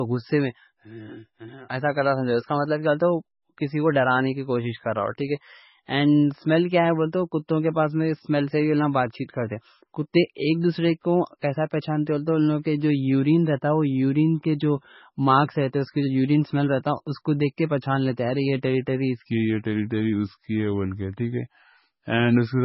غصے میں ایسا کر رہا سمجھو، اس کا مطلب کیا ہے؟ کسی کو ڈرانے کی کوشش کر رہا. اور سمیل کیا ہے؟ کتوں کے پاس میں سمیل سے بات چیت کرتے. کتے ایک دوسرے کو کیسا پہچانتے ہوتے؟ ان لوگوں کے جو یورین رہتا، وہ یورین کے جو مارکس رہتے، اس کے جو یورین سمیل رہتا، اس کو دیکھ کے پہچان لیتے: یہ ٹیریٹری اس کی، یہ ٹیریٹری اس کی، اوکے ٹھیک ہے. اور اس کے